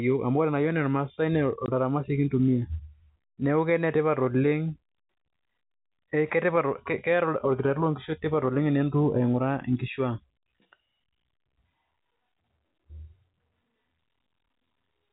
yiok amu ore naa oltaramasi kintumiyia. Neeku keeta olkitarri loonkishu tipat oleng' tenelotu aing'uraa inkishu ang'.